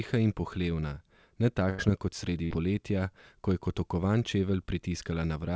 tiha in pohlevna, ne takšna kot sredi poletja, ko je kot okovan čevelj pritiskala na